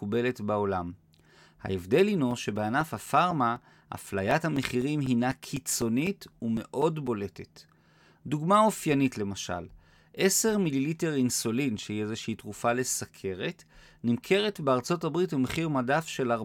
מקובלת בעולם. ההבדל הינו שבענף הפארמה, אפליית המחירים הינה קיצונית ומאוד בולטת. דוגמה אופיינית למשל, 10 מיליליטר אינסולין, שהיא איזושהי תרופה לסכרת, נמכרת בארצות הברית במחיר מדף של